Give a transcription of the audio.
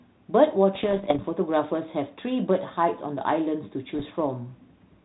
bird watchers and photographers have three bird hides on the islands to choose from